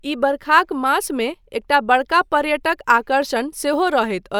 ई बरखाक मासमे एकटा बड़का पर्यटक आकर्षण सेहो रहैत